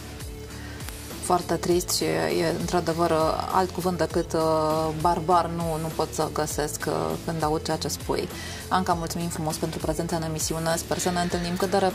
Foarte trist și e într-adevăr alt cuvânt decât uh, barbar, nu, nu pot să găsesc uh, când aud ceea ce spui. Anca, mulțumim frumos pentru prezența în emisiune, sper să ne întâlnim cât de